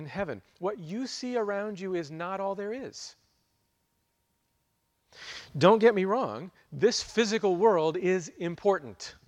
heaven. What you see around you is not all there is. Don't get me wrong, this physical world is important.